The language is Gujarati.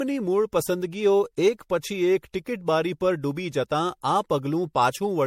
મૂળ પસંદગીઓ એક પછી એક ટીકીટ બારી પર ડૂબી જતાં આ પગલું પાછું